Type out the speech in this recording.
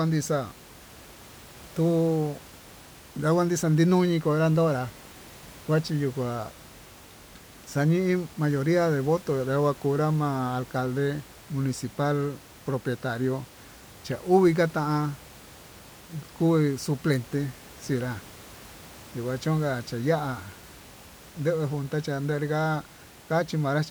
nii xa'á, tuu nakuan nii xa'a nuni kulandonrá kuachi nuu kuá, kuachi nuu kua xanii mayoría de voto nre kuá kunrá ma'a acalde municipal propietario cha'a uu vii katan koí suplente xinrá, nikuachón ka'a xuu ya'á nduu njunta cha'a kuu nenrí nguá kachi ninguá huarachí